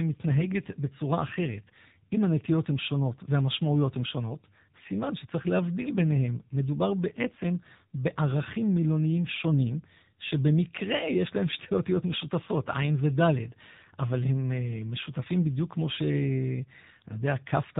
מתנהגת בצורה אחרת. אם הנטיות הן שונות והמשמעויות הן שונות, סימן שצריך להבדיל ביניהם. מדובר בעצם בערכים מילוניים שונים, שבמקרה יש להם שתי אותיות משותפות, עין וד', אבל הם uh, משותפים בדיוק כמו ש... אני יודע,